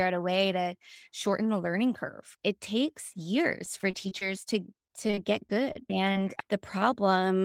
out a way to shorten the learning curve. It takes years for teachers to to get good. And the problem